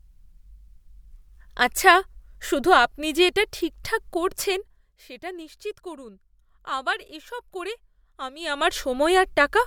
আচ্ছা, শুধু আপনি যে এটা ঠিকঠাক করছেন সেটা নিশ্চিত করুন। আবার এসব করে আমি আমার সময় আর টাকা